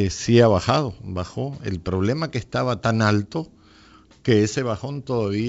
sí ha bajado, bajó. El problema que estaba tan alto que ese bajón todavía